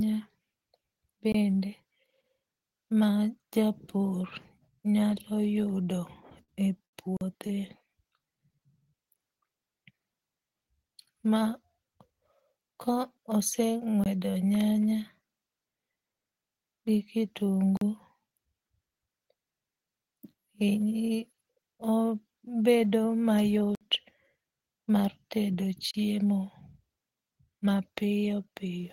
bende ma japur nyalo yudo e puothe. Ma koseng'wedo nyanya gi kitungu obedo mayot mar tedo chiemo mapiyo piyo.